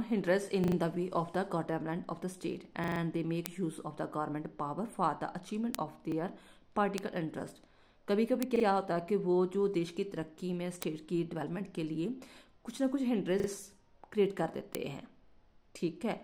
interest in the way of the government of the state and they make use of the government power for the achievement of their particle interest कभी कभी क्या होता है कि वो जो देश की तरक्की में स्टेट की डेवलपमेंट के लिए कुछ ना कुछ हिंड्रेस क्रिएट कर देते हैं